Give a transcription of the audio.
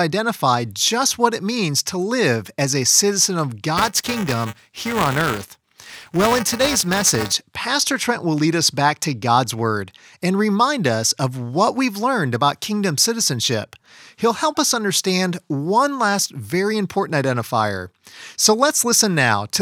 identify just what it means to live as a citizen of God's kingdom here on earth. Well, in today's message, Pastor Trent will lead us back to God's Word and remind us of what we've learned about kingdom citizenship. He'll help us understand one last very important identifier. So let's listen now to